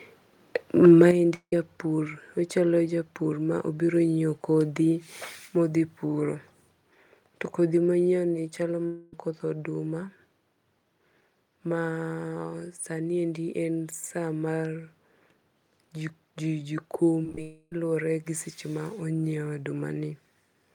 maendi japur. Ochalo japur ma obiro ng'iew kodho modhi puro. To kodhi monyiew ni chalo koth oduma. Ma sani endi en sa ma jikome kaluwore gi seche ma ong'iewe oduma ni.